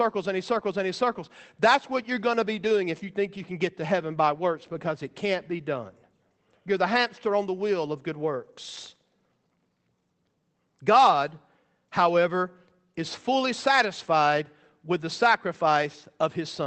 circles and he circles and he circles. That's what you're going to be doing if you think you can get to heaven by works because it can't be done. You're the hamster on the wheel of good works. God, however, is fully satisfied with the sacrifice of his son.